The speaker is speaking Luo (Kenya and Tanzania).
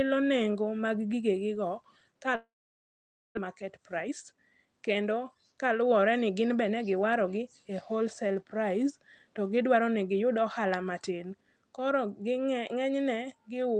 wilo nengo mag gige gi go market price kendo kaluwore ni gin be ne giwaro gi e wholesale price to gidwaro ni giyud ohala matin. Koro ng'enyne giuso